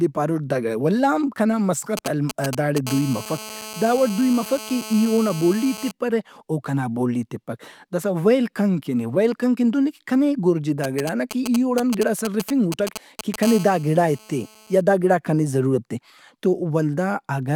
پاروٹ اودے پاروٹ کہ دا گِڑااے۔ ولّا ہم کنا مسخت حل- داڑے دوئی مفک۔ داوڑ دُوئی مفک کہ ای اونا بولی ئے تپرہ او کنا بولی ئے تپک۔ داسا ویل کَن کِن اے۔ ویل کن کِن دہن اے کنے گُرج اے دا گڑِا نا کہ ای اوڑان گڑاس ہرفنگُٹک کہ کنے داگڑا ئے ایتہِ یا دا گڑا کنے ضرورت اے۔ تو ولدا